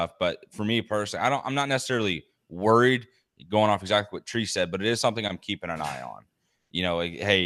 But for me personally, I don't. I'm not necessarily worried going off exactly what Tree said, but it is something I'm keeping an eye on. You know, like, hey,